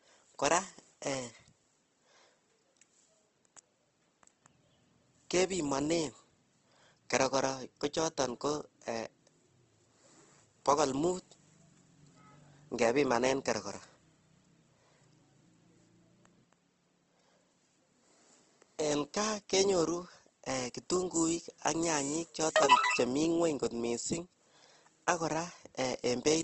kora kebimone kerokoro ko choton ko bogol muut ngebimanen kerokoro, en gaa kenyoru kitunguik ak nyanyiik choton cheminyweny missing ak kora en beit